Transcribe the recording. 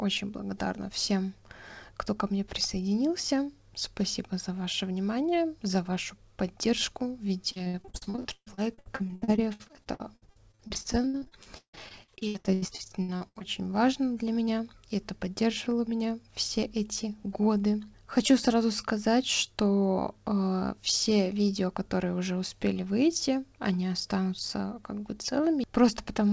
очень благодарна всем, кто ко мне присоединился. Спасибо за ваше внимание, за вашу поддержку в виде просмотров, лайков, комментариев. Это бесценно. И это действительно очень важно для меня. И это поддерживало меня все эти годы. Хочу сразу сказать, что э, все видео, которые уже успели выйти, они останутся как бы целыми. Просто потому